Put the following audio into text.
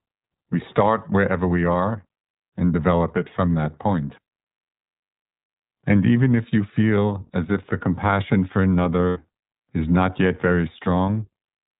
We start wherever we are and develop it from that point. And even if you feel as if the compassion for another is not yet very strong,